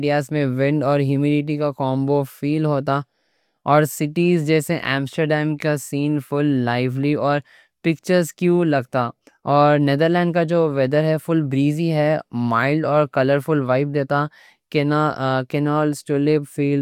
ایریاز میں ونڈ اور ہیومیڈیٹی کا کامبو فیل ہوتا. اور سٹیز جیسے ایمسٹرڈیم کا سین فل لائفلی اور پکچرس کو لگتا. اور نیدرلینڈ کا جو ویدر ہے، فل بریزی ہے، مائلڈ ہے اور کلرفل وائب دیتا. کینالز، ٹولپ فیلڈز